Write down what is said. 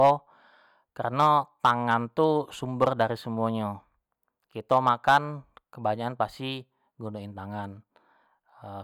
kareno tangan tu sumber dari semuonyo, kito makan kebanyakaan pasti gunoin tangan,